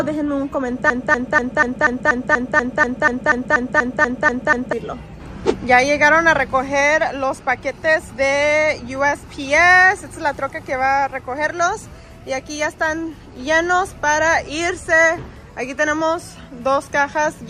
déjenme un comentario, subirlo. Ya llegaron a recoger los paquetes de USPS. Esta es la troca que va a recogerlos. Y aquí ya están llenos para irse. Aquí tenemos dos cajas